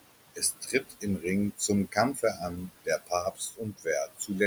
Es tritt im Ring zum Kampfe an: Der Papst und wer zuletzt